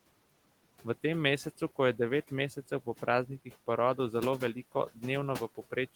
V tem mesecu, ko je devet mesecev po praznikih porodov zelo veliko, dnevno v povprečju